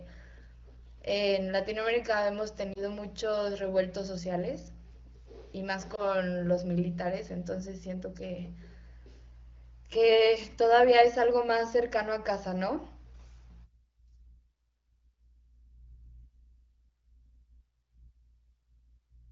en Latinoamérica hemos tenido muchos revueltos sociales y más con los militares, entonces siento que, que todavía es algo más cercano a casa, ¿no?